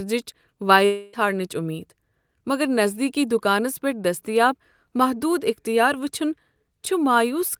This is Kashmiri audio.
درجٕچ وایرنگ ژھانڈنٕچ امید، مگر نزدیکی دکانس پیٹھ دستیاب محدود اختیار وٕچھُن چھُ مایوس